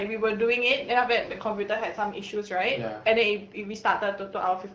we were doing it then after that the computer had some issues right and then it it restarted to two hour